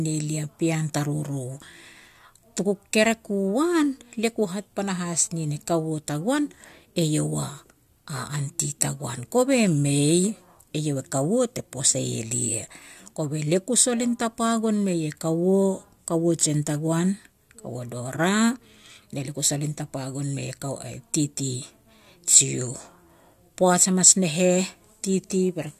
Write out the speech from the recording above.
ne lia pean taruru. Tuku kekerek u an, lia ku hat panahas nien e kaua tagoan, eiau a aunty tagoan, kove mei, eiau e kaua te posei elia. Kove lia ku solin tapa goan mei e kaua, kaua jen tagoan, kaua Dorah, ne lia ku solin tapa gon mei e titi Jiuh. Poaj hamanas ne heh, titi be re